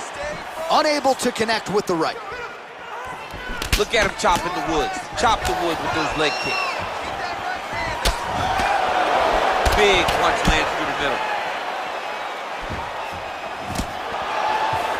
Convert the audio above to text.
Unable to connect with the right. Look at him chopping the wood. Chop the wood with those leg kicks. big punch lands through the middle.